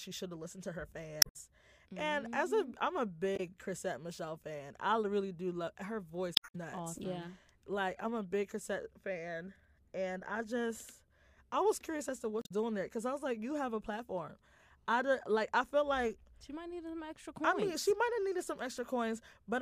she should have listened to her fans. And as a mm-hmm. I'm a big Chrisette Michele fan. I really do love her voice nuts. Awesome. Yeah. Like I'm a big Chrisette fan and I just I was curious as to what doing there because I was like, you have a platform. I did, like I feel like she might need some extra coins. I mean, she might have needed some extra coins, but